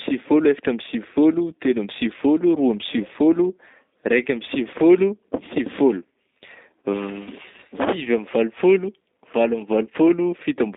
sivifôlo, eftra amby sivifôlo, telo amby sivifôlo, ro amby sivifôlo, raika amby sivifôlo, sivifôlo vv-sivy amby valopôlo, valo amby valopôlo, fito amby